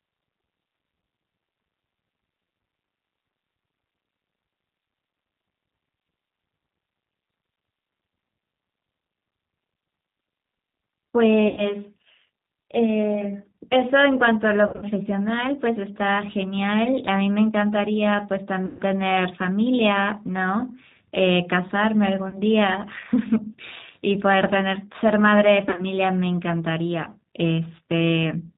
Pues Eh, eso en cuanto a lo profesional, pues está genial. A mí me encantaría pues también tener familia, ¿no? Eh, casarme algún día y poder tener, ser madre de familia me encantaría. Este,